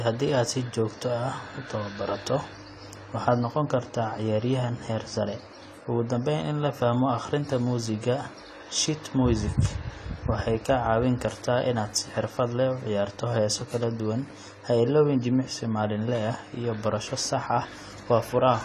xadhii aad si jogto ah ubarato waxa nogonkarta ciyar yaxan xeer saree, ogudambeyn in lafaxmo aqrinta music, shid music, waxay kacawinkarta inad si xirfad leh uciyarto xesaa kaladuwan, xailowin si malinle eh, ubarasho sax ah, wa furaha